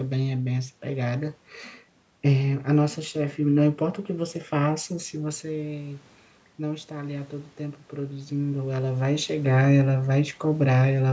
também é bem essa pegada. É, a nossa chefe, não importa o que você faça, se você não está ali a todo tempo produzindo, ela vai chegar, ela vai te cobrar, ela